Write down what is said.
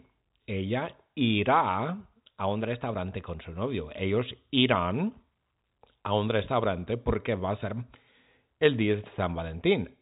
Ella irá a un restaurante con su novio. Ellos irán a un restaurante porque va a ser el día de San Valentín.